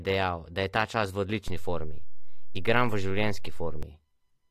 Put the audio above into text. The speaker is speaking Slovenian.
dejal, da je ta čas v odlični formi: "Igram v življenjski formi.